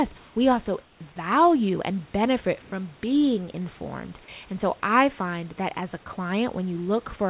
us, we also value and benefit from being informed. And so I find that as a client, when you look for